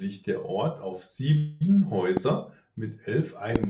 sich der Ort auf sieben Häuser mit elf